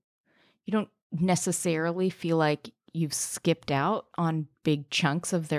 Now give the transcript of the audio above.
you don't necessarily feel like you've skipped out on big chunks of their